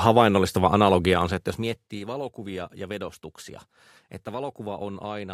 havainnollistava analogia on se, että jos miettii valokuvia ja vedostuksia, että valokuva on aina